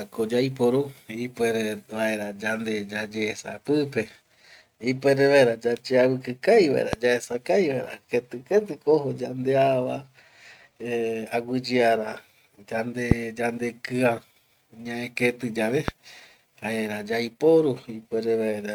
yaiporu ipuere vaera yande yayesa pipe ipuere vaera yayeaviki kavi vaera yaesa kavi vaera keti ketiko ojo yandeava eh aguiyeara yande yandekia ñae keti yave jaera yaiporu ipuere vaera